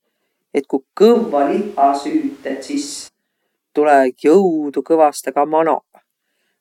et ku kõvva lihha süüt, et sis tulõ jõudu kõvastõ ka manoq.